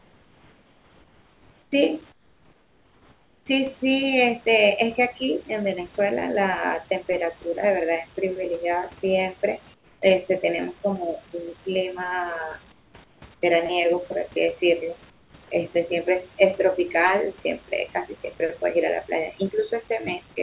sí, Sí, sí, este, es que aquí en Venezuela la temperatura de verdad es privilegiada siempre. Este, tenemos como un clima veraniego, por así decirlo. Este, siempre es, es tropical, siempre, casi siempre puedes ir a la playa. Incluso este mes,